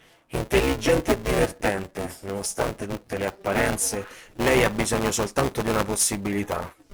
Intelligente e divertente, nonostante tutte le apparenze, lei ha bisogno soltanto di una possibilità.